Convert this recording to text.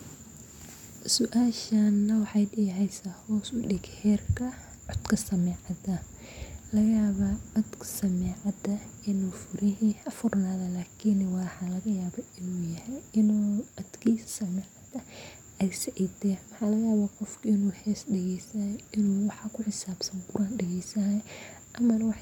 hoos udig herka codka samecada